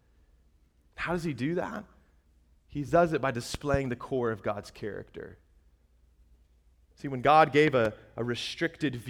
How does he do that? He does it by displaying the core of God's character. See, when God gave a, a restricted